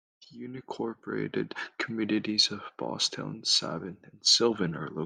The unincorporated communities of Bosstown, Sabin, and Sylvan are